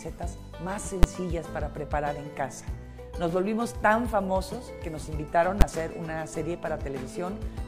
recetas más sencillas para preparar en casa. Nos volvimos tan famosos que nos invitaron a hacer una serie para televisión